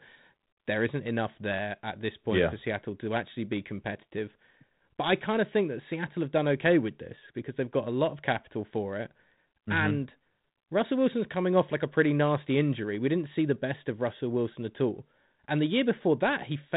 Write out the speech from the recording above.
there isn't enough there at this point yeah. for Seattle to actually be competitive. But I kind of think that Seattle have done okay with this because they've got a lot of capital for it, mm-hmm. and Russell Wilson's coming off like a pretty nasty injury. We didn't see the best of Russell Wilson at all. And the year before that, he